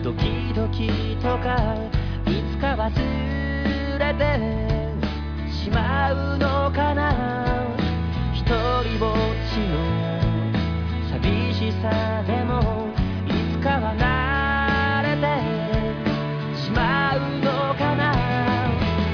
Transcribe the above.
ドキドキとかいつか忘れてしまうのかな一人ぼっちの寂しさでも